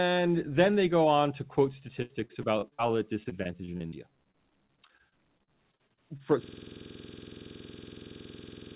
And then they go on to quote statistics about Dalit disadvantage in India. For,